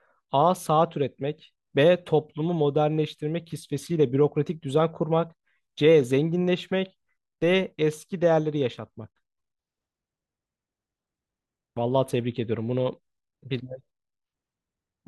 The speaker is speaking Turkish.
A. Saat üretmek. B. Toplumu modernleştirmek kisvesiyle bürokratik düzen kurmak. C. Zenginleşmek. D. Eski değerleri yaşatmak. Vallahi tebrik ediyorum. Bunu bilmek